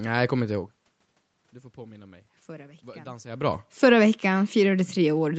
Nej, jag kommer inte ihåg. Du får påminna mig. Förra veckan. Dansar jag bra? Förra veckan firade tre år. Du